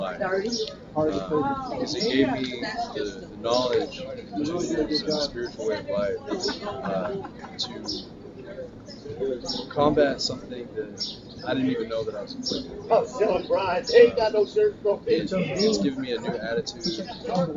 life. Uh, because it gave me the, the knowledge, which is a spiritual way of life, uh, to combat something that I didn't even know that I was afflicted. Oh, it, it's given me a new attitude and outlook